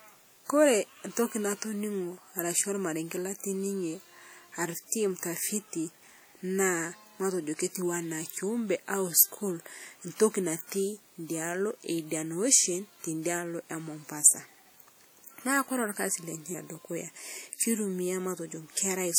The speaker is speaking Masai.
ore ormarenge natoningo naa naa entoki natoningo naa entoki natii idiaalo e mombasa naa ore orkasi lenye kisumieki nkera